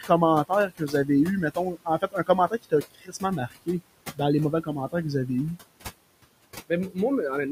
commentaire que vous avez eu Mettons, en fait, un commentaire qui t'a crissement marqué dans les mauvais commentaires que vous avez eus Ben, moi, honnêtement,